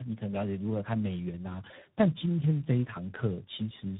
你可能了解如何看美元啊。但今天这一堂课其实